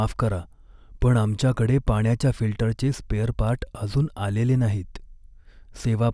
माफ करा पण आमच्याकडे पाण्याच्या फिल्टरचे स्पेअरपार्ट अजून आलेले नाहीत. सेवा